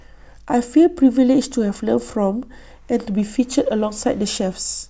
I feel privileged to have learnt from and to be featured alongside the chefs